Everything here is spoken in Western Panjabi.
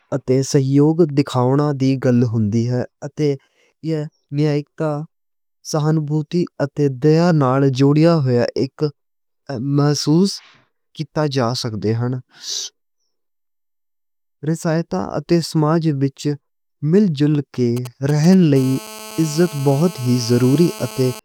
تے سوشل پولیٹیکل ہوندیاں۔ تے ایہ سہانبھوتی تے دیا نال جوڑیاں ہوئیاں اک محسوس کیتا جا سکدا ہے۔ سماج وچ مل جل کے رہݨ لئی عزت بہت ہی ضروری ہے۔ تے